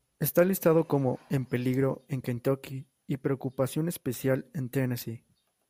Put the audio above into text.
Está listado como "En peligro" en Kentucky y "Preocupación especial" en Tennessee.